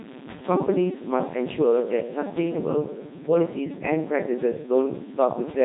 companies must ensure that sustainable policies and practices don't stop with